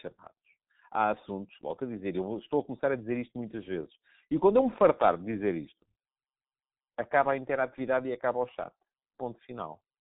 chamados. Há assuntos, volto a dizer, eu vou, estou a começar a dizer isto muitas vezes. E quando eu me fartar de dizer isto, acaba a interatividade e acaba o chat. Ponto final.